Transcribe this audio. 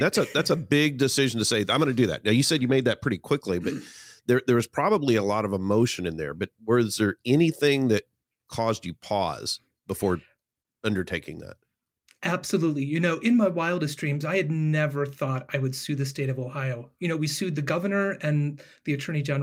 that's a that's a big decision to say I'm going to do that. Now, you said you made that pretty quickly, but there there was probably a lot of emotion in there. But was there anything that caused you pause before undertaking that? Absolutely. You know, in my wildest dreams, I had never thought I would sue the state of Ohio. You know, we sued the governor and the attorney